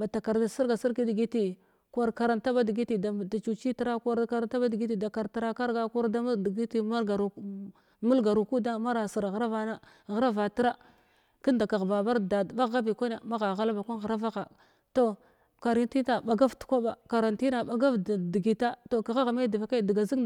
Mbata karda sirga sing kadigiti ku ar karanta ba degiti da chucitra ka aar karanta ba digiti da kartra karga ko ar dama digit malgar- mulgaru kuda mara sira gharavana-ghravatra tunda kagh babard dadd ɓaghabi kwanya magha ghala ba kwan ghravagha toh kwarantina ɓagav de kwaɓa karantina ɓagav di dedigita toh kagh agha me devakai dega zig